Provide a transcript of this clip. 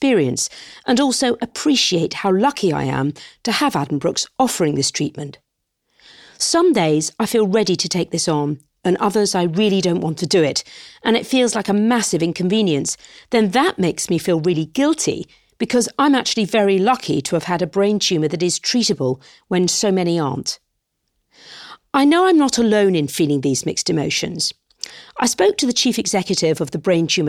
experience and also appreciate how lucky I am to have Addenbrooke's offering this treatment. Some days I feel ready to take this on, and others I really don't want to do it, and it feels like a massive inconvenience. Then that makes me feel really guilty because I'm actually very lucky to have had a brain tumour that is treatable when so many aren't. I know I'm not alone in feeling these mixed emotions. I spoke to the chief executive of the brain tumour